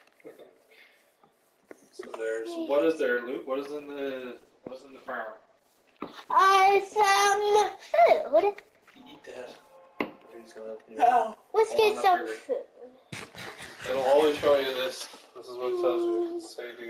so there's, what is there, Luke? What is in the, what is in the farm? Uh, some food. Eat that. Oh. Let's get some food. It'll always show you this. This is what it says. to